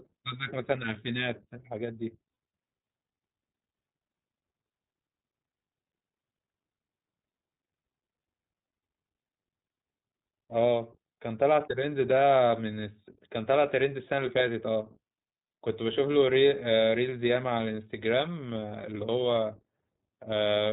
قصدك مثلا الفينات الحاجات دي اه كان طلع ترند ده من الس... كان طلع ترند السنة اللي فاتت اه كنت بشوف له ري... آه، ريلز ياما على الانستجرام آه، اللي هو